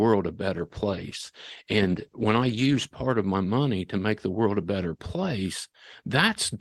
world a better place. And when I use part of my money to make the world a better place, that's